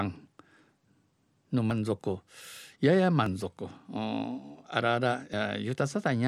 んの満足やや満足あらあらゆたさたん